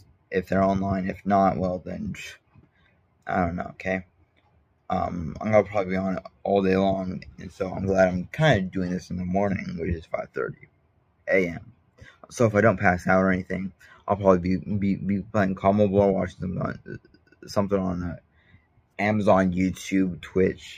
if they're online. If not, well then I don't know. Okay, um, I'm gonna probably be on it all day long, and so I'm glad I'm kind of doing this in the morning, which is 5:30 a.m. So if I don't pass out or anything, I'll probably be be, be playing Call Mobile or watching something uh, on, something on uh, Amazon, YouTube, Twitch.